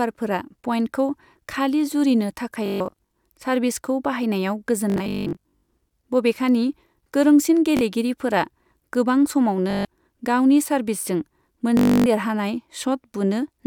सार्भारफोरा पइन्टखौ खालि जुरिनो थाखायल' सार्भिसखौ बाहायनायाव गोजोन्नाय दं। बबेखानि, गोरोंसिन गेलेगिरिफोरा गोबां समावनो गावनि सार्भिसजों मोनसे देरहानाय शट बुनो